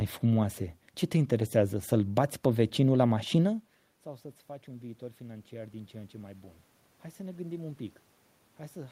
frumoase? Ce te interesează, să-l bați pe vecinul la mașină sau să-ți faci un viitor financiar din ce în ce mai bun? Hai să ne gândim un pic. Hai să,